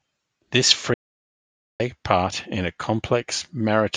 This freed take part in a complex marital